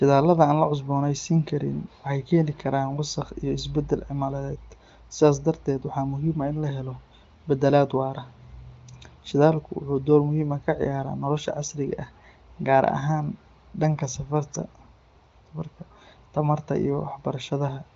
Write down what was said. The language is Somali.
Shidaallada aan la cusboonaysiin karin waxay keeni karaan wasakh iyo isbeddel cimiladeed, sidaa darteed waxaa muhiim ah in la helo beddelaad waara. Shidaalku wuxuu door muhiim ah ka ciyaaraa nolosha casriga ah, gaar ahaan dhanka safarka, tamarta iyo warshadaha,